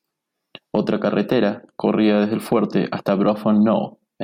Otra carretera corría desde el fuerte hasta Brough on Noe